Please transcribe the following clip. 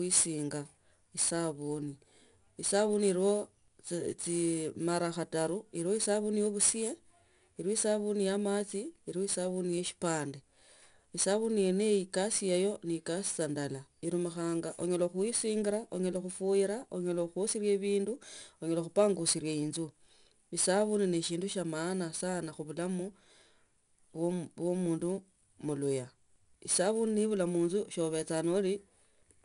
khuisinga esabuni, esabuni hii mara khataru che esabuni ya obusie, ibe esabuni ya amachi ebe esabuni ya eshipande esabuni yene yo kazi yeyo kasi ndala enimikhanga onyala khaisinga onyala khufuila onyala khuaselia bindu onyala khupangusulia inzu. Esabuni ne eshindu shia maana esabuni ni